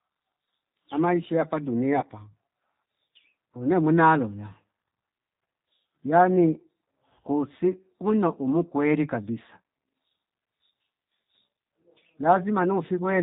Amaisha apa dunia pa onne mwina lonya yani kusi wino umu kweli kabisa lazima nufi